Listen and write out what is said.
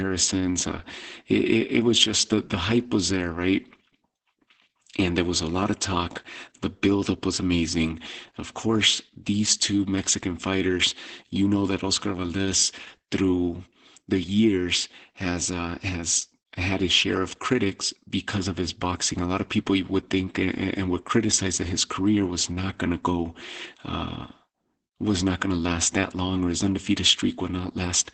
comparisons. Uh, it, it, was just the, the hype was there, right? and there was a lot of talk. The buildup was amazing. Of course, these two Mexican fighters, you know that Oscar Valdez through the years has uh, has had his share of critics because of his boxing. A lot of people would think and would criticize that his career was not going to go. Uh, was not going to last that long or his undefeated streak would not last